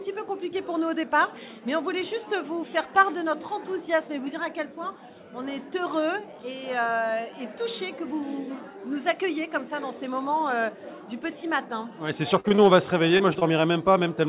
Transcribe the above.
petit peu compliqué pour nous au départ, mais on voulait juste vous faire part de notre enthousiasme et vous dire à quel point on est heureux et euh, et euh, touché que vous nous accueillez comme ça dans ces moments euh, du petit matin. c'est sûr que nous, on va se réveiller. Moi, je dormirai même pas, même tellement